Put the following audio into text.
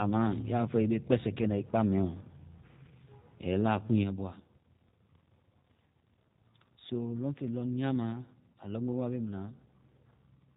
samaa, ya fɔe ii be kpɛsɛ kɛ na ii kpaŋ mɛ ɔ, aa yɛ ii la kunyɛ bɔa. So lɔŋfeŋ lɔŋ nyama, aa lɔkpeŋ wa be na